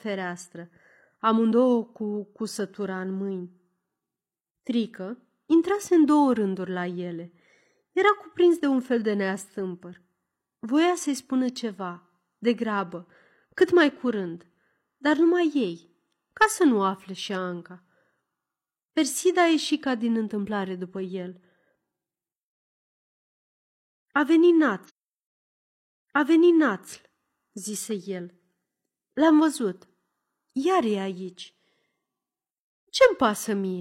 fereastră, amândouă cu cusătura în mâini. Trică intrase în două rânduri la ele. Era cuprins de un fel de neastâmpăr. Voia să-i spună ceva, de grabă, cât mai curând, dar numai ei, ca să nu afle și Anca. Persida ieși ca din întâmplare după el. A venit Națl, zise el. L-am văzut. Iar e aici. Ce-mi pasă mie?